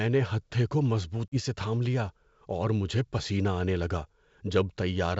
نے ہتھے کو مضبوطی سے تھام لیا اور مجھے پسینہ آنے لگا جب طیارہ